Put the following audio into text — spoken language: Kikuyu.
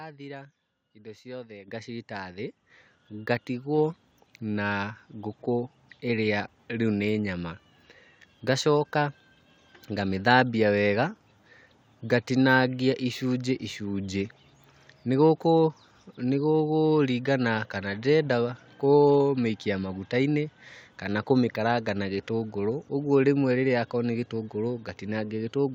gatathira, indo ciothe ngacita thĩ ngatigwo na ngũkũ ĩrĩa rĩu nĩ nyama. Ngacoka ngamĩthambia wega ngatinangia icunjĩ icunjĩ. Nĩ gũkũ nĩgũkũkingana kana ndĩrenda kũmĩikia maguta-inĩ kana kũmĩkaranga na gĩtũngũrũ. Ũguo rĩmwe rĩrĩa akorwo nĩ gĩtũngũrũ ngatinangia gĩtũngũrũ,